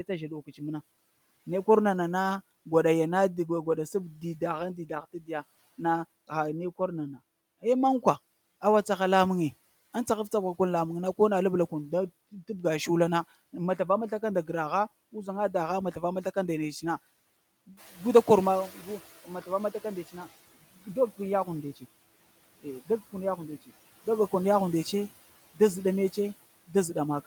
ta zhaɗuk ce mna. Ne kor nana na gwaɗa yana gwaɗa saɓ didaha didah tadiya na a ne kor nana, eh mankwa, awa caha lamuŋge ŋ tsahab tsaha kun lamuŋ na ko na labla kun da tabga shula na, masla-va-masla nda graha uzaŋa daha masla-va-masla ndets na gu da kor ma, ah masla-va-masla ndets na a da gke yaghwe ndetse a da gkun yaghwe ndetse gagakun yaghwe ndece na da zəɗa maka da zəɗa